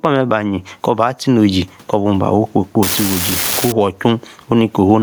amemme, ba yiey, kor-ba, tie no-oji kor, buu, ba, woo-kpo-kpo, tie, waa, osi, kuu,-uwon chuu, oni-ko-huu,